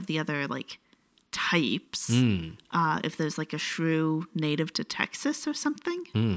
the other like types. Mm. Uh, if there's like a shrew native to Texas or something. Mm.